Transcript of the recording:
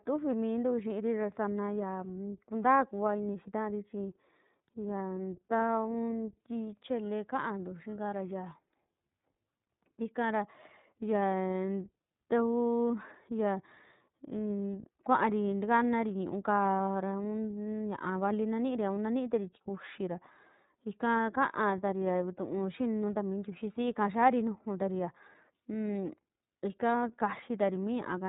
tufii minuto xi'iri ra sana, ya kuntaa kua ini xi'i tari chi ya ta uun chele kaantu xii kaa ra, ya tikara yaaa takuu kuari ntakanari ñu'u kaa ra un ñaa'a vali na niiri'a un na niiri tikuxii ika ka'atarı ra vi tu'u xinuu ta ntiuxi si'í ka kuxari nujuri ra ika kaxii tari mi ñaa